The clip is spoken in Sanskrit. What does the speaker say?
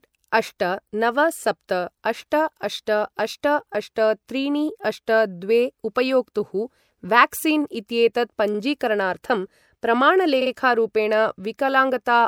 अष्ट नव सप्त अष्ट अष्ट अष्ट अष्ट त्रीणि अष्ट द्वे उपयोक्तुः व्याक्सीन् इत्येतत् पञ्जीकरणार्थं प्रमाणलेखारूपेण विकलाङ्गता